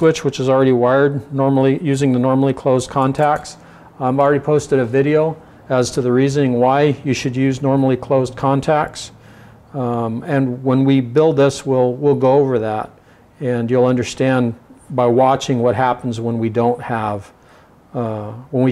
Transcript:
switch, which is already wired normally using the normally closed contacts. I've already posted a video as to the reasoning why you should use normally closed contacts. Um, and when we build this, we'll, we'll go over that. And you'll understand by watching what happens when we don't have, uh, when we